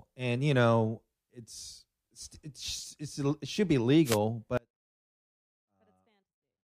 and you know, it's it's, it's it should be legal, but